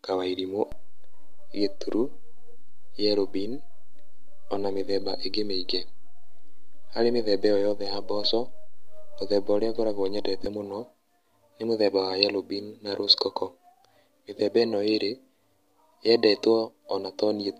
Kawairimũ, Gĩturu, Yellow bean ona mĩthemba ĩngĩ mĩingĩ. Harĩ mĩthemba ĩyo yothe ya mboco, mũthemba ũrĩa ngoragwo nyendete mũno nĩ mũthemba wa Yellow bean na Rose coco. Mĩthemba ĩno ĩrĩ yendetwo ona to niĩ